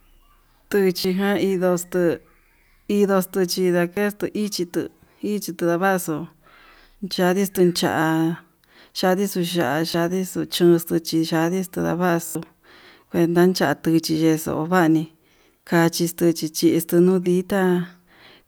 Tuchijan indoxtuu indotu tindakechu ichí, tuu ichi tuu ndavaxu chadii chú ya'á chadii xu ya'á yadixo xhuxtu xhi yandixu ndaxu kuenta vee, tuchi yexuu uvani kachi chextuu nuu ditá